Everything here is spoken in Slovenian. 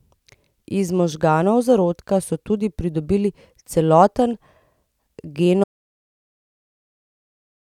Iz možganov zarodka so tudi pridobili celoten genom